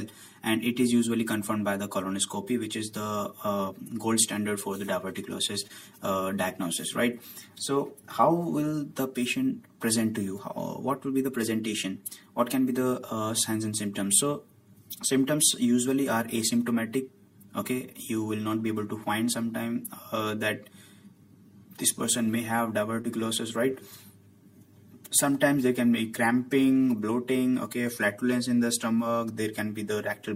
and it is usually confirmed by the colonoscopy which is the uh, gold standard for the diverticulosis uh, diagnosis right so how will the patient present to you how, uh, what will be the presentation what can be the uh, signs and symptoms so symptoms usually are asymptomatic okay you will not be able to find sometime uh, that this person may have diverticulosis right sometimes there can be cramping bloating okay flatulence in the stomach there can be the rectal